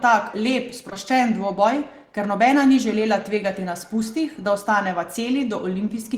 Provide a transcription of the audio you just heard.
tak lep, sproščen dvoboj, ker nobena ni želela tvegati na spustih, da ostaneva celi do olimpijskih